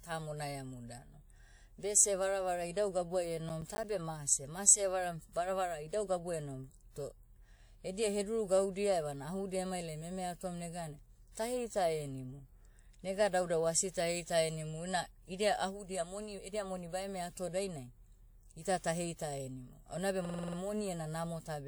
tamonaiamu danu. Bese varavara idau gabuai enohom tabe mase. Mase evaram, varavara idau gabu enohom, toh, edia heduru gaudia evana ahudia emailaim eme atom neganai, ta heita henimu. Nega daudau asi taheita henim una, idia ahudia monio- edia moni baeme ato dainai, ita taheita henimu. A onabe moni ena namo ta beh